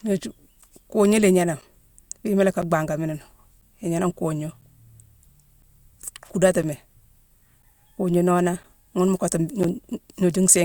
kuugna la ignéname, wiima i locka bhangha mini. Ignéname kuugna, kudatimi, kuugna nooné, ghune mu kottu-gn-gn-gnoju nsiigi